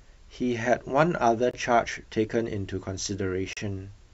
he had one other charge taken into consideration